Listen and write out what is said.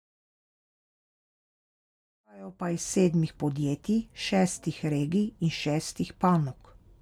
Nagrajencev je osem, prihajajo pa iz sedmih podjetij, šestih regij in šestih panog.